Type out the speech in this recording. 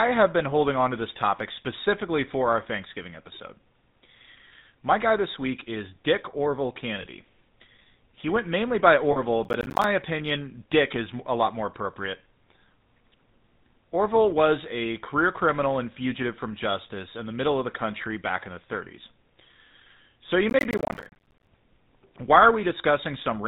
have been holding on to this topic specifically for our Thanksgiving episode. My guy this week is Dick Orval Cannedy. He went mainly by Orval, but in my opinion, Dick is a lot more appropriate. Orval was a career criminal and fugitive from justice in the middle of the country back in the 30s. So you may be wondering why are we discussing some